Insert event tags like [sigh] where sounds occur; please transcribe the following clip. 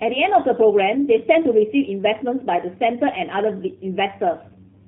at the end of the programme they stand to receive investments by the centre and other [unintelligible] investors